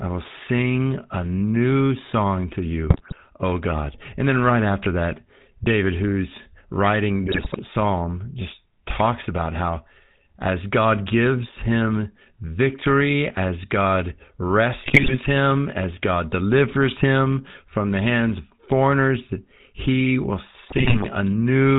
I will sing a new song to you, O God. And then right after that, David, who's writing this psalm, just talks about how as God gives him victory, as God rescues him, as God delivers him from the hands of foreigners, that he will sing a new